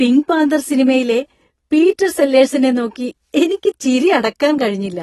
Pink Panther സിനിമയിലെ Peter സെല്ലേഴ്സിനെ നോക്കി എനിക്ക് ചിരി അടക്കാൻ കഴിഞ്ഞില്ല.